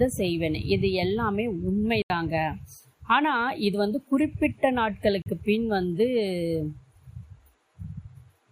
இந்த செய்வினை இது எல்லாமே உண்மைதாங்க ஆனால் இது வந்து குறிப்பிட்ட நாட்களுக்கு பின் வந்து